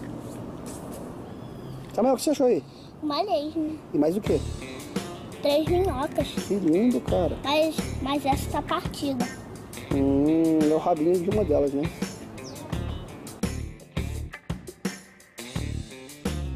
Tá, mas o que você achou aí? Uma lesma. Né? E mais o quê? Três minhocas. Que lindo, cara. Mas, mas essa tá partida. Hum, é o rabinho de uma delas, né?